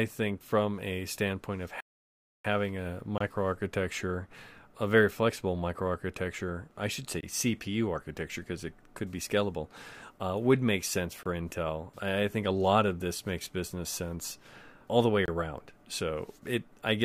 I think from a standpoint of having a microarchitecture a very flexible microarchitecture, I should say CPU architecture because it could be scalable, uh, would make sense for Intel. I think a lot of this makes business sense all the way around. So it, I